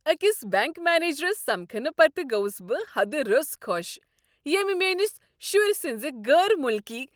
اكِس بینٛک مینیجرس سمكھنہٕ پتہٕ گوس بہٕ حدٕ روٚس خوش ییٚمۍ میٲنِس شُرۍ سٕنزِ غٲر مُلكی ییٚمۍ میٛٲنس شرِ سندِس غٲر مُلکی